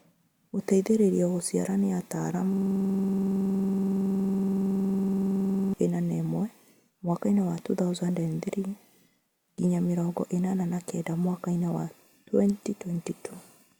Gũteithĩrĩrio gũciara nĩ ataaramu ĩna na ĩmwe mwaka wa 2003 nginya mĩrongo ĩnana na kenda mwaka 2022